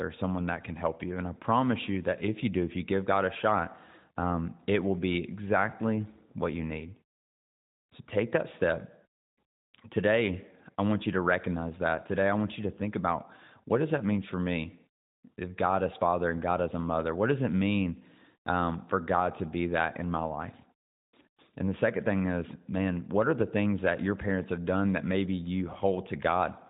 someone that can help you. And I promise you that if you do, if you give God a shot, um, it will be exactly what you need. So take that step. Today, I want you to recognize that. Today, I want you to think about what does that mean for me? If God as Father and God as a mother, what does it mean um, for God to be that in my life? And the second thing is, man, what are the things that your parents have done that maybe you hold to God?